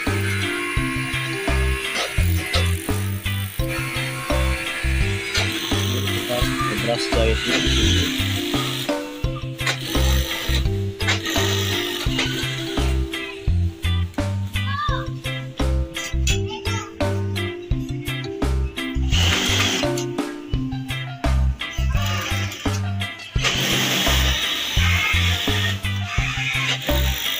Kita obras jahitnya di sini